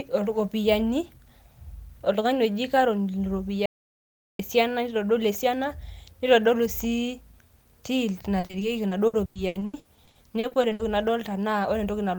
iropiyiani ,oltungani oji caroline iropiyiani, nitodolu esiana, nitodolu sii till nareyieki inaduoo ropiyiani, neeku ore entoki nadoolta naa ore entoki